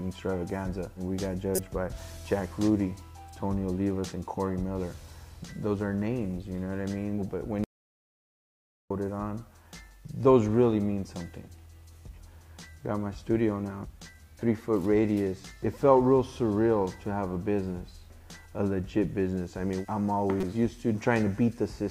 Extravaganza. We got judged by Jack Rudy, Tony Olivas and Corey Miller. Those are names, you know what I mean? But when voted on, those really mean something. Got my studio now, three foot radius. It felt real surreal to have a business, a legit business. I mean, I'm always used to trying to beat the